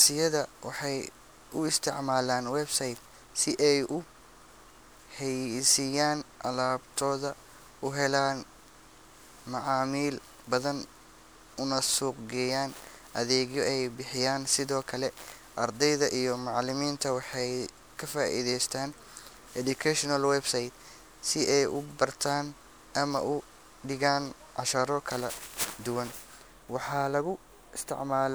Ganacsiyada waxay u isticmaalaan website si ay u xayeysiiyaan alaabtooda, u helaan macaamiil badan, una suuq geeyaan adeegyada ay bixiyaan. Sidoo kale, ardayda iyo macallimiinta waxay ka faa’iideystaan educational websites si ay u bartaan ama u dhigaan casharro kala duwan. Waxaa lagu isticmaalaa